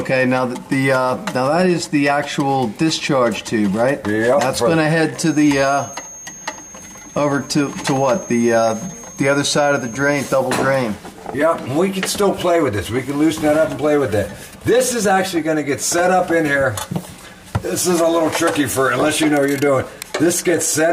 Okay, now the, the uh, now that is the actual discharge tube, right? Yeah. That's right. going to head to the uh, over to to what the uh, the other side of the drain, double drain. Yeah, we can still play with this. We can loosen that up and play with it. This is actually going to get set up in here. This is a little tricky for unless you know what you're doing. This gets centered